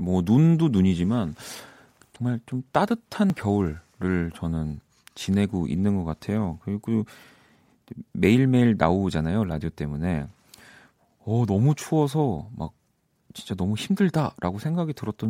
뭐 눈도 눈이지만 정말 좀 따뜻한 겨울을 저는 지내고 있는 것 같아요. 그리고 매일매일 나오잖아요. 라디오 때문에. 어, 너무 추워서 막 진짜 너무 힘들다라고 생각이 들었던